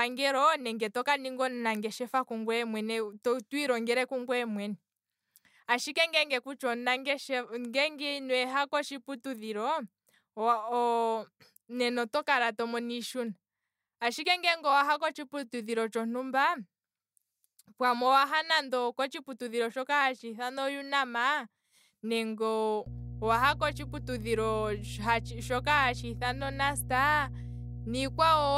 nenge toka ninga omunangeshefa twiilongele kungweye mwene, ashinge ngeenge kutshi omunangeshefa, ngeenge inoha kotshiputudhilo, nena oto kala tomo iishuna, ashike ngele owaha nande okotshipudhilo tshontumba, waha nande ngaa kotshiputudhilo tsha unam, nenge owaha kotshiputudhilo shoka hatshi ithanwa onust niikwawo